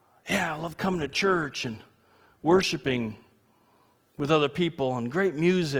yeah, I love coming to church and worshiping with other people and great music